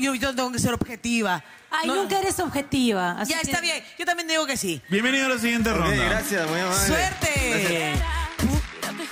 tengo que ser objetiva. Ay, nunca eres objetiva. Ya, está bien. Yo también digo que sí. Bienvenido a la siguiente ronda. gracias, muy amable. Suerte.